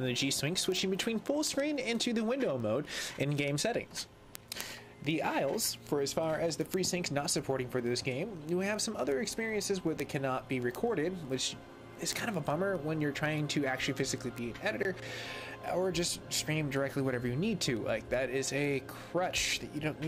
the G-Sync, switching between full screen into the window mode in game settings. The Isles, for as far as the FreeSync not supporting for this game, you have some other experiences where they cannot be recorded, which is kind of a bummer when you're trying to actually physically be an editor or just stream directly whatever you need to. Like that is a crutch that you don't need